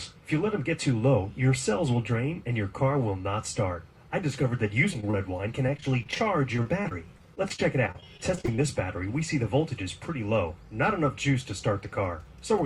If you let them get too low, your cells will drain and your car will not start. I discovered that using red wine can actually charge your battery. Let's check it out. Testing this battery, we see the voltage is pretty low, not enough juice to start the car. So we're